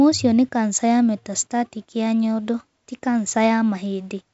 ũcio nĩ kanca ya metastatic ya nyondo, ti kanca ya mahĩndĩ.